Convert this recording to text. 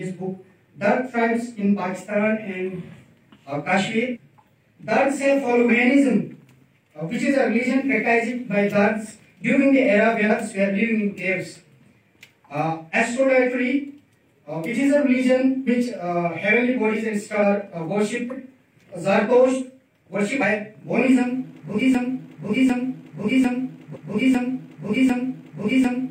his book, Dard Tribes in Pakistan and uh, Kashmir, Dards have followed Shamanism, uh, which is a religion practiced by Dards during the era when Dards were living in caves. Uh, astrology, uh, it is a religion which uh, heavenly bodies and stars are uh, worshipped. worship fire, Bonism, Buddhism,